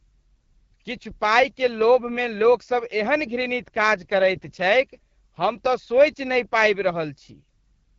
किछु पाइक लोभमे लोकसभ एहन घृणित काज करैत छैक । हम तऽ सोचि नहि पाबि रहल छी।